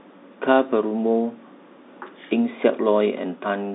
Ka Perumal Eng Siak Loy and Tan